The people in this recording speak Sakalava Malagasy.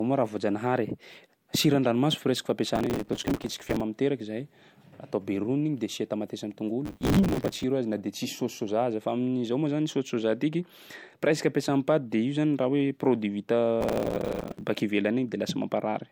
avao moa raha voajanahary. Sira an-dranomasy fresque fampiasanay, ataontsika hoe miketriky fia mamiteraky zahay, atao be roniny igny de asia tamatesa am'tongolo, igny mampatsiro azy na de tsisy saosy soja aza, fa amin'izao moa zany saosy soja tiky, presque ampiasà am'paty de io zany raha hoe produit vita baka ivelany igny de lasa mampaharary